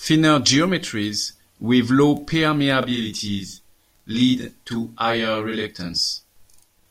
thinner geometries with low permeabilities lead to higher reluctance.